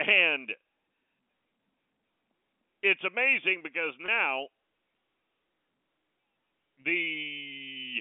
And it's amazing because now the